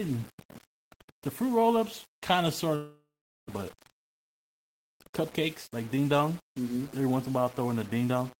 didn't. The fruit roll ups, kind of sort but cupcakes, like ding dong, mm-hmm. every once in a while, throwing throw in a ding dong.